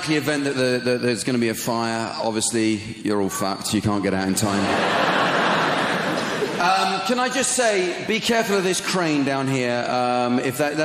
event that, the, that there's going to be a fire, obviously you're all fucked. You can't get out in time. Um, can I just say, be careful of this crane down here. Um, if that, that